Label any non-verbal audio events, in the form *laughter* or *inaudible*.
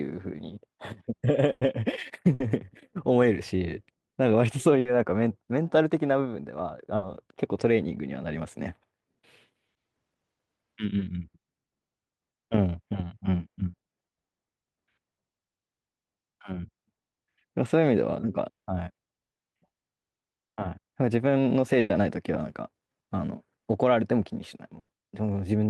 いうふうに *laughs* 思えるし、なんか割とそういうなんかメン、メンタル的な部分では、あの、結構トレーニングにはなりますね。うんうんうん、うん、うん、うん。うんうんそういう意味では、なんか、はいはいなんか自分のせいじゃないときは、なんか、あの、怒られても気にしないもん。でも自分